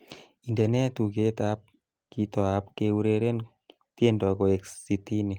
Indenee tugetab kitoab keureren tiendo koek sitin